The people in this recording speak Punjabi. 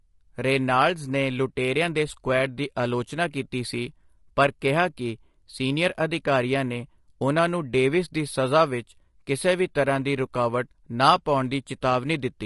ਰੇਨਾਲਡਜ਼ ਨੇ ਲੁਟੇਰਿਆਂ ਦੇ ਸਕੁਐਡ ਦੀ ਆਲੋਚਨਾ ਕੀਤੀ ਸੀ, ਪਰ ਕਿਹਾ ਕਿ ਸੀਨੀਅਰ ਅਧਿਕਾਰੀਆਂ ਨੇ ਉਨ੍ਹਾਂ ਨੂੰ ਡੇਵਿਸ ਦੀ ਸਜ਼ਾ ਵਿੱਚ ਕਿਸੇ ਵੀ ਤਰ੍ਹਾਂ ਦੀ ਰੁਕਾਵਟ ਨਾ ਪਾਉਣ ਦੀ ਚਿਤਾਵਨੀ ਦਿੱਤੀ।